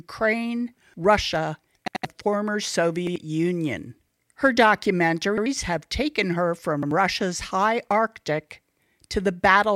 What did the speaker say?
Ukraine, Russia, and the former Soviet Union. Her documentaries have taken her from Russia's high Arctic to the